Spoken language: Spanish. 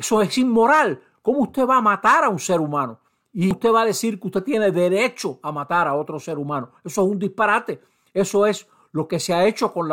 eso es inmoral. ¿Cómo usted va a matar a un ser humano? ¿Y usted va a decir que usted tiene derecho a matar a otro ser humano? Eso es un disparate. Eso es lo que se ha hecho con